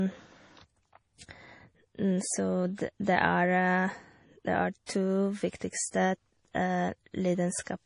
Så de det er det er to viktigste lidenskaper